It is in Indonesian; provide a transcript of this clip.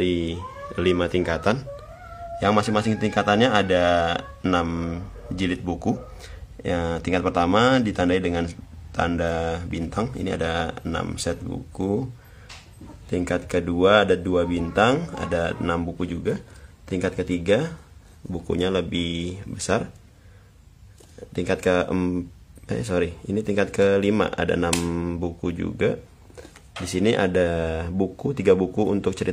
dari lima tingkatan. Yang masing-masing tingkatannya ada enam jilid buku. Ya, tingkat pertama ditandai dengan tanda bintang. Ini ada enam set buku. Tingkat kedua ada dua bintang, ada enam buku juga. Tingkat ketiga bukunya lebih besar. Tingkat keempat eh sorry ini tingkat kelima ada enam buku juga di sini ada buku tiga buku untuk cerita